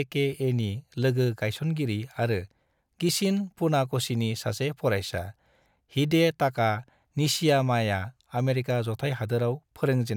(JKA) नि लोगो गायसनगिरि आरो गिचिन फुनाकोशीनि सासे फरायसा, हिडेटाका निशियामाया आमेरिका जथाय हादोराव फोरोंजेन्नो